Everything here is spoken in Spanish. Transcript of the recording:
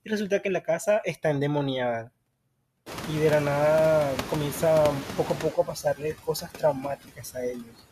Y resulta que la casa está endemoniada. Y de la nada comienza poco a poco a pasarles cosas traumáticas a ellos.